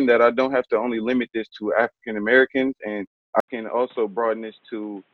that I don't have to only limit this to African Americans, and I can also broaden this to